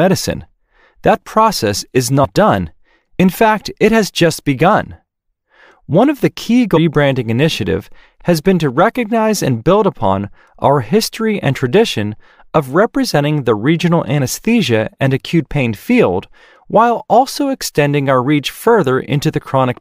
medicine. That process is not done. In fact, it has just begun. One of the key rebranding initiative has been to recognize and build upon our history and tradition of representing the regional anesthesia and acute pain field while also extending our reach further into the chronic